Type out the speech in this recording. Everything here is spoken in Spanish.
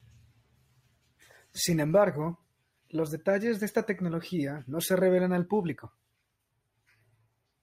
Sin embargo, los detalles de esta tecnología no se revelan al público.